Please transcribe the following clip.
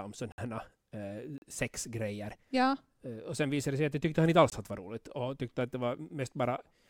om sådana här eh, sexgrejer. Ja. Eh, och sen visade det sig att jag tyckte han inte alls att det var roligt och tyckte att det var mest bara